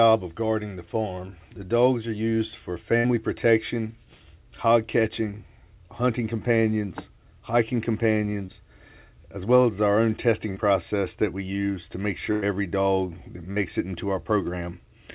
job of guarding the farm, the dogs are used for family protection, hog catching, hunting companions, hiking companions, as well as our own testing process that we use to make sure every dog that makes it into our program